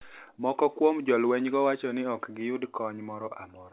Moko kuom jolweniygo wacho nii ok giyud koniy moro amora.